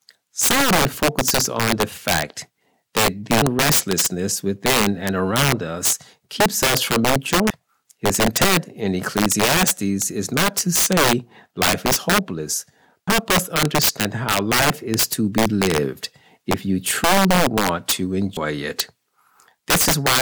Solomon focuses on the fact that the restlessness within and around us keeps us from enjoying His intent in Ecclesiastes is not to say life is hopeless, help us understand how life is to be lived if you truly want to enjoy it. This is why